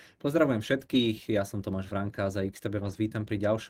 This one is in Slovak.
Pozdravujem všetkých, ja som Tomáš Vranka za XTB vás vítam pri ďalšom